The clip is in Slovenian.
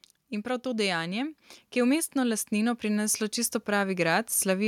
In prav to dejanje, ki je v mestno lastnino prineslo čisto pravi grad, slavijo